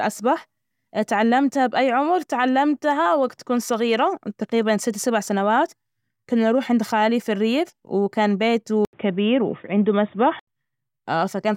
أسبح تعلمتها بأي عمر تعلمتها، وقت تكون صغيرة، تقريبا ست، سبع سنوات كنا نروح عند خالي في الريف، وكان بيته كبير وعنده مسبح، أصلا كان